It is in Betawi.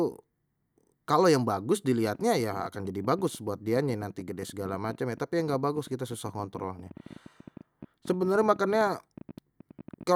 tuh kalau yang bagus dilihatnya ya akan jadi bagus buat dianye nanti gede segala macemnye, tapi yang nggak bagus kita susah ngontrolnye sebenarnya maka nya